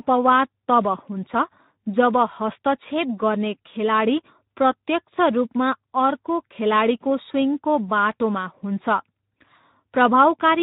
अपवाद तब हुन्छ जब हस्तक्षेप गर्ने खेलाडी प्रत्यक्ष रूपमा अर्को खेलाडीको स्विङको बाटोमा हुन्छ, प्रभावकारी